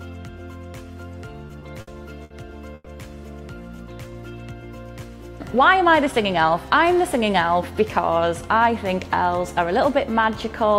Why am I the singing elf? I'm the singing elf because I think elves are a little bit magical,